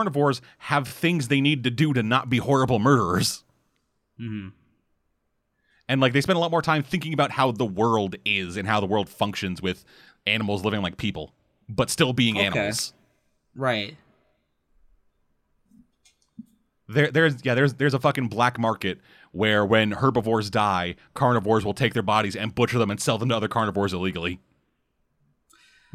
Carnivores have things they need to do to not be horrible murderers. Mm-hmm. And like they spend a lot more time thinking about how the world is and how the world functions with animals living like people, but still being okay. animals. Right. There, there's yeah, there's there's a fucking black market where when herbivores die, carnivores will take their bodies and butcher them and sell them to other carnivores illegally